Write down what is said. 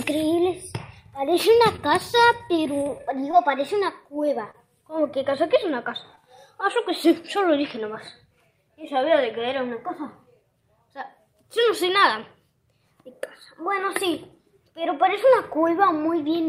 Increíbles. Parece una casa, pero. Digo, parece una cueva. ¿Cómo que casa? ¿Qué es una casa? Ah, yo que sé, yo lo dije nomás. Yo sabía de que era una casa. O sea, yo no sé nada casa. Bueno, sí, pero parece una cueva muy bien